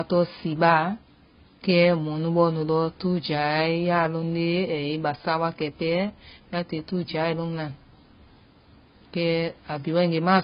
tɔn sibaa kɛ mɔ nu bɔɔ nu lɔ tuujaae yaa lɔndee aiyɛi basa wa kɛ pɛɛ yaa ti tuujaae waegee lɔnna. kɛ a bihi waegee maa